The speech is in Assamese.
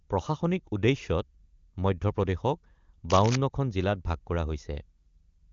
প্ৰশাসনিক উদ্দেশ্যত মধ্যপ্ৰদেশক ৫২খন জিলাত ভাগ কৰা হৈছে।